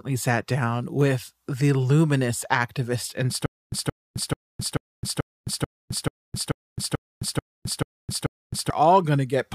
sat down with the luminous activist and all going to get